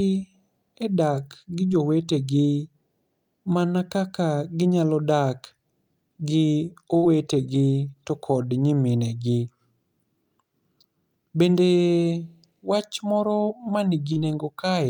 edak gi jowetegi mana kaka ginyalo dak gi owetegi to kod nyiminegi. Bende wach moro manigi nengo kae